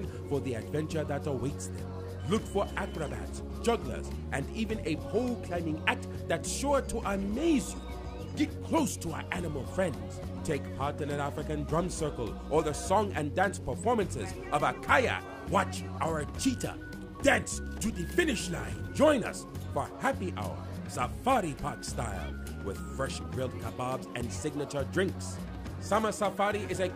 for the adventure that awaits them. Look for acrobats, jugglers, and even a pole climbing act that's sure to amaze you. Get close to our animal friends. Take part in an African drum circle or the song and dance performances of a kaya. Watch our cheetah dance to the finish line. Join us for happy hour, safari park style, with fresh grilled kebabs and signature drinks. Summer Safari is a